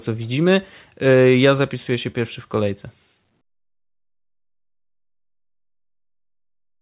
co widzimy. Y, ja zapisuję się pierwszy w kolejce. Generalnie to mm, ja mam